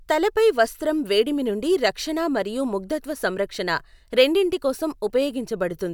తలపై వస్త్రం వేడిమి నుండి రక్షణ మరియు ముగ్ధత్వ సంరక్షణ రెండింటి కోసం ఉపయోగించబడుతుంది.